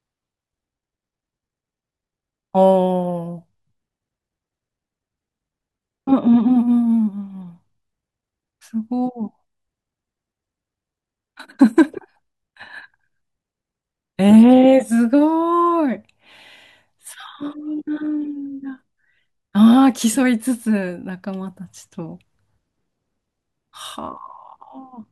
おー。うんうんうんうんうんうんうん。すごい。えー、すごい。そうなんだ。ああ、競いつつ仲間たちと。は